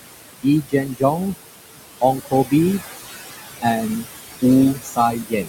Yee Jenn Jong Ong Koh Bee and Wu Tsai Yen